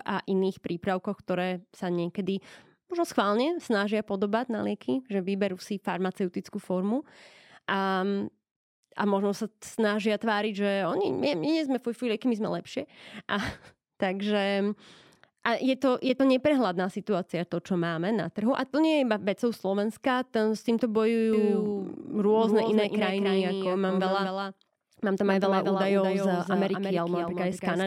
a iných prípravkoch, ktoré sa niekedy možno schválne snažia podobať na lieky, že vyberú si farmaceutickú formu. A a možno sa snažia tváriť, že oni, my, my nie sme fujfuj lieky, my sme lepšie. A, takže a je to, je to neprehľadná situácia, to, čo máme na trhu. A to nie je iba vecou Slovenska, tam, s týmto bojujú rôzne iné krajiny, ako mám veľa Mám tam aj veľa údajov z Ameriky alebo napríklad aj z Kanady